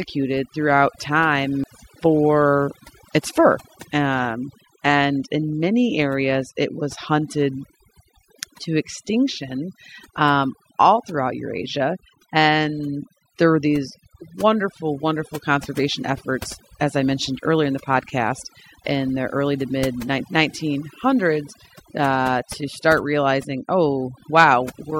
persecuted throughout time for its fur. Um, and in many areas, it was hunted to extinction um, all throughout Eurasia. And there were these wonderful, wonderful conservation efforts, as I mentioned earlier in the podcast, in the early to mid 1900s uh, to start realizing, oh wow, we're